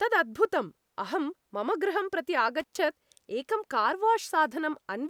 तत् अद्भुतम् अहं मम गृहं प्रति आगच्छत् एकं कार् वाश् साधनम्